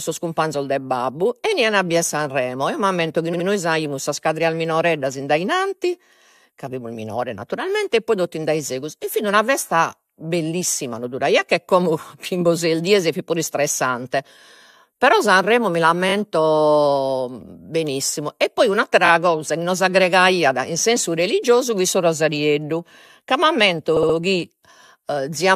sos cumpanzos de babbu enian a bider Sanremo, eo m'ammento chi nois aimus sas cadreas minoreddas in dainanti, ca fimus minores naturalmente, e poi totu in daidegus, e fit una festa bellissima, non duraiat che como chimbe o ses dies e fit puru istressante, però Sanremo mi l'ammento benissimu, e poi un'attera cosa chi nos aggregaiat in sensu religiosu fit su rosarieddu, ca m'ammento chi zia